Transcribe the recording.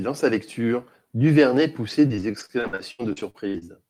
dans sa lecture, Duvernet poussait des exclamations de surprise.